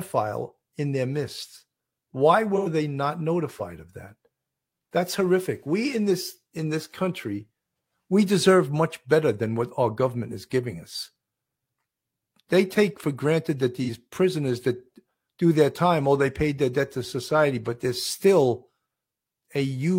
pedophile in their midst. Why were they not notified of that? That's horrific. We in this in this country, we deserve much better than what our government is giving us. They take for granted that these prisoners that do their time, or oh, they paid their debt to society, but they're still a huge